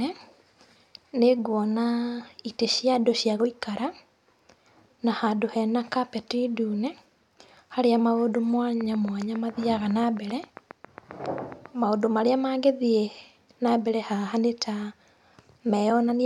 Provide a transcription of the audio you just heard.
nĩ ngwona itĩ cia andũ cia gũikara na handũ hena carpet ndune harĩa maũndũ mwanya mwanya mathiaga na mbere. Maũndũ marĩa mangĩthiĩ na mbere haha nĩta meyonania